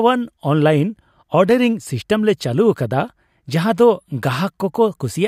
online ordering system ᱞᱮ ᱪᱟᱹᱞᱩ ᱟᱠᱟᱫᱟ ᱡᱟᱦᱟᱸ ᱫᱚ ᱜᱟᱦᱟᱠ ᱠᱚᱠᱚ ᱠᱩᱥᱤᱭᱟᱜ